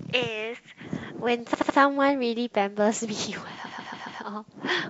if when someone really pampers me well